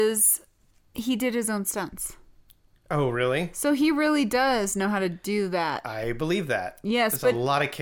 he did his own stunts. Oh, really? So he really does know how to do that. I believe that. Yes, There's but a lot of